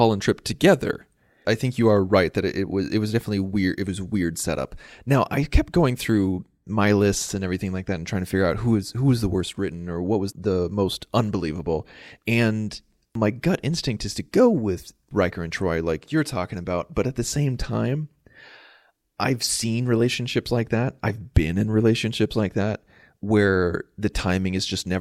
and Trip together. I think you are right that it, it was it was definitely weird. It was weird setup. Now I kept going through my lists and everything like that and trying to figure out who is who was the worst written or what was the most unbelievable. And my gut instinct is to go with Riker and Troi, like you're talking about. But at the same time, I've seen relationships like that. I've been in relationships like that where the timing is just never